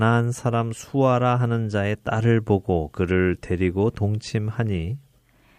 가나안 사람 수아라 하는 자의 딸을 보고 그를 데리고 동침하니